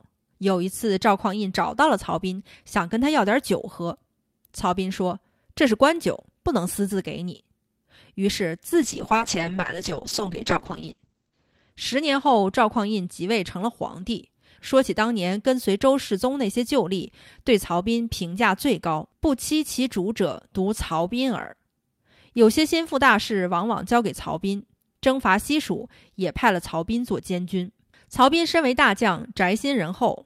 有一次，赵匡胤找到了曹彬，想跟他要点酒喝。曹彬说：“这是官酒，不能私自给你。”于是自己花钱买了酒送给赵匡胤。十年后，赵匡胤即位成了皇帝，说起当年跟随周世宗那些旧例，对曹彬评价最高。不欺其主者，独曹彬耳。有些心腹大事，往往交给曹彬。征伐西蜀，也派了曹彬做监军。曹彬身为大将，宅心仁厚，